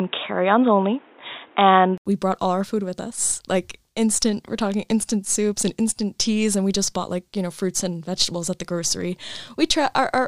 carry ons only, and we brought all our food with us. Like, instant we're talking instant soups and instant teas and we just bought like you know fruits and vegetables at the grocery we tra- our, our,